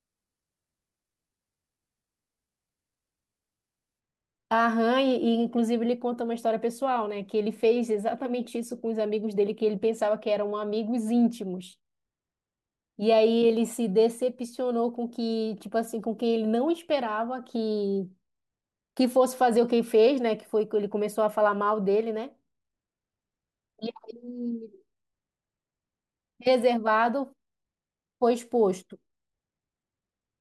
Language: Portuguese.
arranha e e, inclusive ele conta uma história pessoal, né? Que ele fez exatamente isso com os amigos dele que ele pensava que eram amigos íntimos. E aí ele se decepcionou com que, tipo assim, com quem ele não esperava que que fosse fazer o que ele fez, né? Que foi que ele começou a falar mal dele, né? E aí, reservado, foi exposto.